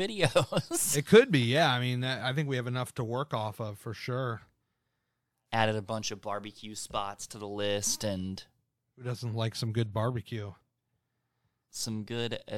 videos. it could be, yeah. I mean, I think we have enough to work off of for sure. Added a bunch of barbecue spots to the list, and who doesn't like some good barbecue? Some good